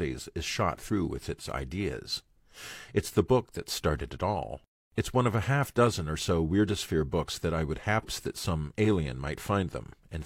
is shot through with its ideas. It's the book that started it all, it's one of a half dozen or so Weirdosphere books that I would happily hopes that some alien might find them and